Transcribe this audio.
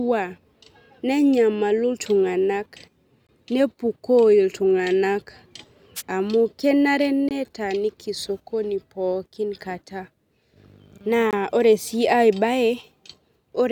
nenyamalu iltung'anak, nepuuko iltung'anak amuu kenare netaniki sokoni pookin kaata naa ore siiae bae, orr